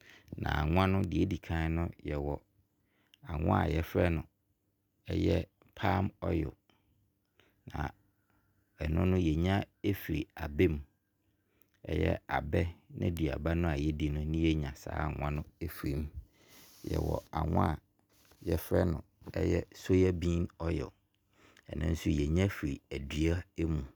Na awan no deɛ ɛdi kan no yɛwɔ awan yɛfrɛ no ɛyɛ palm oil. Na ɛno no yɛnya ɛfiri abɛ mu. Ɛyɛ abɛ n'aduaba no a yɛdi no na yɛnya saa awan no ɛfiri mu. Yɛwɔ awan a yɛfrɛ no ɛyɛ, soya bean oil. Ɛno nso yɛnya ɛfiri adua ɛmu.